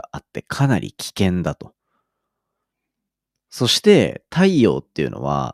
あってかなり危険だとそして太陽っていうのは